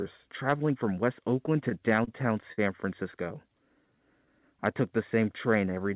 traveling from West Oakland to downtown San Francisco. I took the same train every